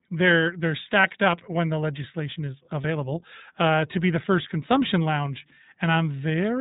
they're they're stacked up when the legislation is available uh, to be the first consumption lounge, and I'm very